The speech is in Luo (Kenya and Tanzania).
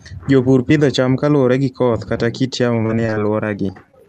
Jopur pidho cham kaluwore gi koth kata kit yamo manie alworagi.